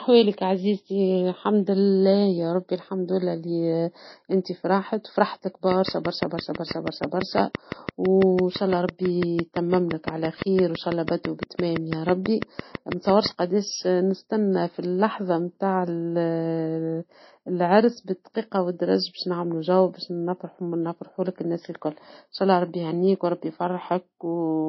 نحب نبارك لك على زواجك! فرحان برشة لك، وإن شاء الله تكون حياة مليانة حب وسعادة. نحب نشوفك وتشاركنا فرحتك، ونتمنى لكما كل التوفيق. ذيك لحظة خاصة، ونتمنى لكم أيام جميلة مع